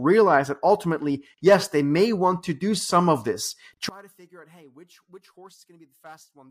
realize that ultimately yes they may want to do some of this try to figure out hey which which horse is going to be the fastest one